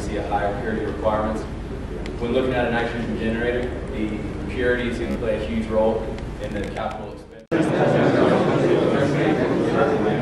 see a higher purity requirements. When looking at an nitrogen generator, the purity is going to play a huge role in the capital expense.